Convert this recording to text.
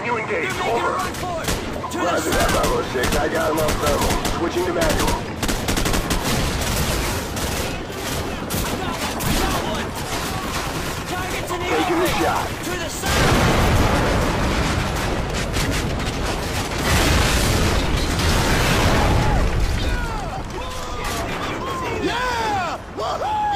you engage? Over. Roger that, Bravo 6. I got him on thermal. Switching to manual. Taking the shot.